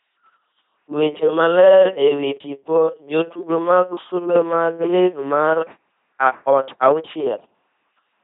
Weche moler ewi tipo, jotugo mag sulwe mag lig mar ot auchiel.